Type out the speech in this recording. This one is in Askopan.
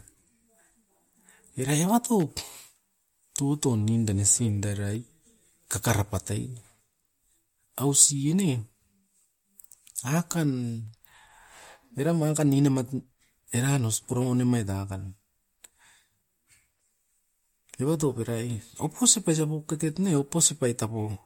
Era evatop, tuton ninda nesin darai kakara pat'ai, ausi ne akan, oiram akan nin amat eranos pura ounim mait danga tan. Eva top era'i oposipai sapu keket ne oposipai tapo,